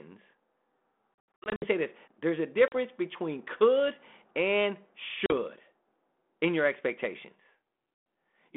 Or let me say this there's a difference between could and should in your expectations. You